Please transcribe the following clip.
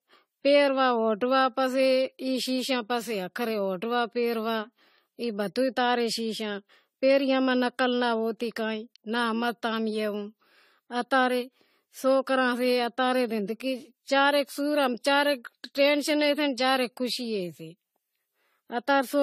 پہریاں موں نیں عقل ناں ہوتی کوئی نہ کائیں ہمزتا اتا رے سوکراں سے چا رے ٹینشن سے چا رے خوشی سے اتا